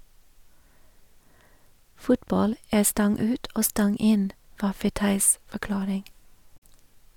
Fotball er stang ut og stang inn, var Fetais forklaring.